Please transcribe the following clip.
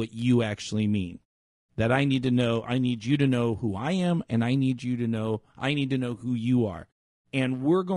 what you actually mean. That I need to know, I need you to know who I am, and I need you to know, I need to know who you are. And we're going